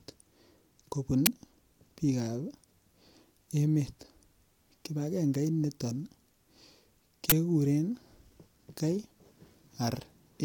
kobut bikab emet. Kipagenge niton kekuren KRA